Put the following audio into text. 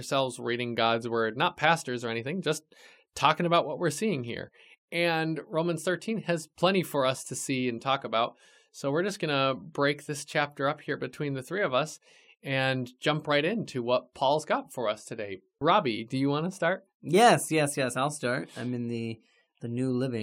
yourselves reading God's word, not pastors or anything, just talking about what we're seeing here. And Romans 13 has plenty for us to see and talk about. So we're just going to break this chapter up here between the three of us and jump right into what Paul's got for us today. Robbie, do you want to start? Yes, yes, yes, I'll start. I'm in the the New Living